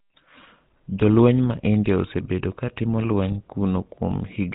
Jolweny ma India osebedo ka timo lweny kuno kuom higni